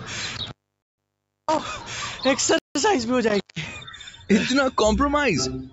exercise भी हो इतना कॉम्प्रोमाइज